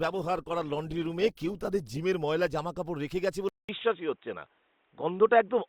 ব্যবহার করার লণ্ড্রি রুমে কেউ তাদের জিমের ময়লা জামাকাপড় রেখে গেছে বলে বিশ্বাসই হচ্ছে না। গন্ধটা একদম